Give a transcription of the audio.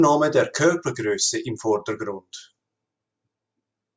Zunahme der Körpergröße im Vordergrund.